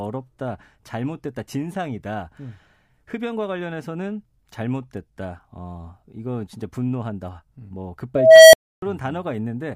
더럽다, 잘못됐다, 진상이다. 음. 흡연과 관련해서는 잘못됐다, 어, 이거 진짜 분노한다, 음. 뭐, 급발진하다, 이런 음. 단어가 있는데,